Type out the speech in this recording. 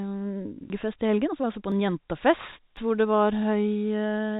bryggefest i helgen, og så var jeg også på en jentefest hvor det var høy